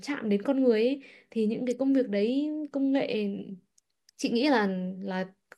chạm đến con người ấy, thì những cái công việc đấy công nghệ chị nghĩ là là